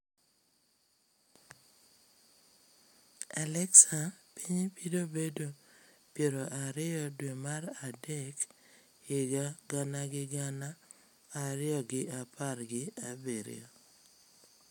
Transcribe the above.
Alexa piny biro bedo piero ariyo dwe mar adek higa gana gi gana ariyo gi apar gi abiro